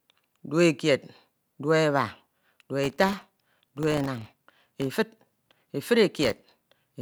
dupekied, dupeba, dupeta, dupenan, efud, efudekied,